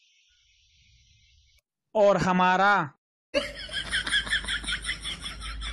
और हमारा